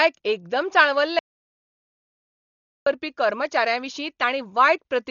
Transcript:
एकदम चाळवल्लें करपी कर्मचाऱ्यांविशीं ताणीं वायट